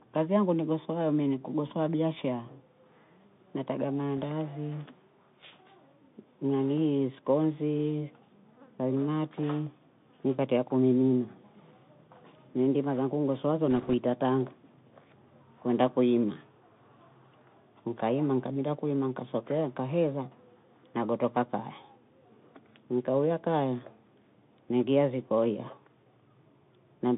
kazi yangu nigosoayo mi ni kugosowa biashaya, nataga mandazi, nanii skonzi, karimati, mikate ya kumimina ni ndima zangu nigosoazo na kuita tanga kwenda kuyima, nkayima nkabinda kuyima nkasokea nkaheza nagotoka kaya, nkauya kaya, naingia zikoi aho,